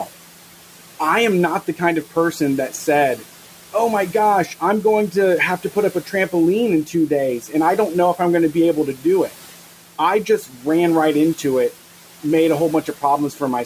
I am not the kind of person that said, Oh my gosh, I'm going to have to put up a trampoline in two days and I don't know if I'm going to be able to do it. I just ran right into it, made a whole bunch of problems for